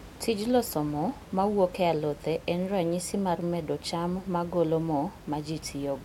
Tij loso mo mawuok e alothe en ranyisi mar medo cham magolo mo maji tiyogo.